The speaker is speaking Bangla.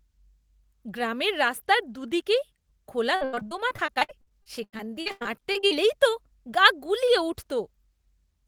গ্রামের রাস্তার দু'দিকেই খোলা নর্দমা থাকায় সেখান দিয়ে হাঁটতে গেলেই তো গা গুলিয়ে উঠত।